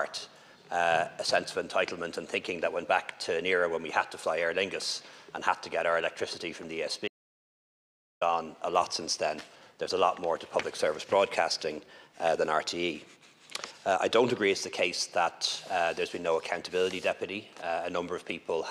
part. Uh, a sense of entitlement and thinking that went back to an era when we had to fly Aer Lingus and had to get our electricity from the ESB. on a lot since then. There's a lot more to public service broadcasting, uh, than RTE. Uh, I don't agree it's the case that uh, there's been no accountability deputy. Uh, a number of people